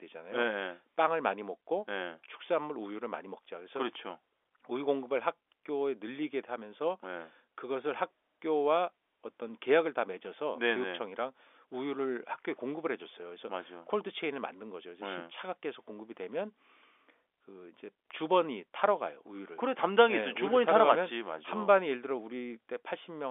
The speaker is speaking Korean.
되잖아요. 네. 빵을 많이 먹고 네. 축산물 우유를 많이 먹자. 그래서 그렇죠. 우유 공급을 학교에 늘리게 하면서 네. 그것을 학교와 어떤 계약을 다 맺어서 네네. 네. 교육청이랑 우유를 학교에 공급을 해줬어요. 그래서 콜드 체인을 만든 거죠. 그래서 네. 차가 계속 공급이 되면 그 이제 주번이 타러 가요 우유를. 그래 담당이 네, 있어 주번이 타러 갔지 맞아. 한 반이 예를 들어 우리 때 80명